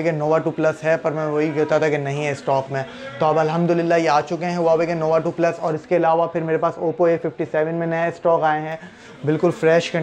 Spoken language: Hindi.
के नोवा टू प्लस है पर मैं वही कहता था कि नहीं है स्टॉक में तो अब अलहमदिल्ला ये आ चुके हैं हुआवे के नोवा टू प्लस और इसके अलावा फिर मेरे पास ओप्पो ए फिफ्टी में नए स्टॉक आए हैं बिल्कुल फ्रेश